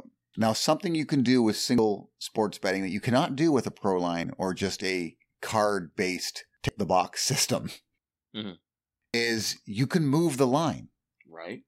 Now, something you can do with single sports betting that you cannot do with a pro line or just a card based tick the box system mm-hmm. is you can move the line. Right.